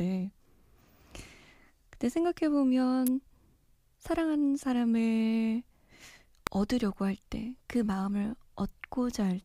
그때 생각해 보면 사랑하는 사람을 얻으려고 할 때, 그 마음을 얻고자 할